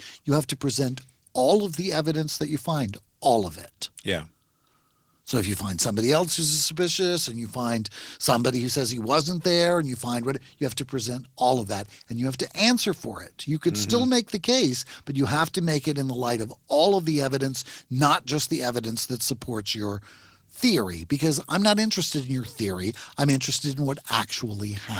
you have to present all of the evidence that you find, all of it. Yeah. So if you find somebody else who's suspicious and you find somebody who says he wasn't there and you find what you have to present all of that and you have to answer for it. You could mm-hmm. still make the case, but you have to make it in the light of all of the evidence, not just the evidence that supports your theory because I'm not interested in your theory. I'm interested in what actually